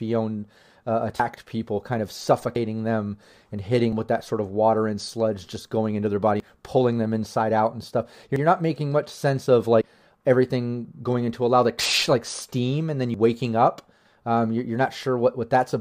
Feond uh, attacked people, kind of suffocating them and hitting them with that sort of water and sludge just going into their body and pulling them inside out and stuff. You're you're not making much sense of like everything going into a loud like like steam and then you waking up um, you're not sure what, what that's